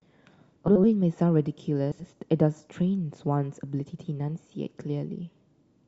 although it may sound ridiculous it does train one's ability to enunciate clearly